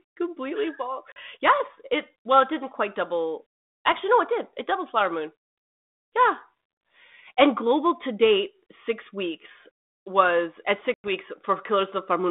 completely false. Yes, it well, it didn't quite double. Actually, no, it did. It doubled Flower Moon. Yeah. And global to date, six weeks was at six weeks for Killers of the Flower Moon